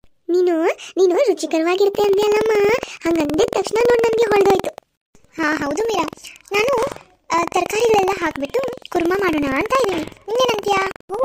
ನೀನು ನೀನು ರುಚಿಕರವಾಗಿರುತ್ತೆ ಅಂದ್ಯಲ್ಲಮ್ಮ ಹಂಗಂದಿದ ತಕ್ಷಣ ನೋಡಿ ನನಗೆ ಹೊಳೆದೋಯ್ತು ಹಾ ಹೌದು ಮೀರಾ ನಾನು ತರಕಾರಿಗಳೆಲ್ಲ ಹಾಕ್ಬಿಟ್ಟು ಕುರ್ಮಾ ಮಾಡೋಣ ಅಂತ ಇದ್ದೀನಿ ಅಂತೀಯಾ ಓ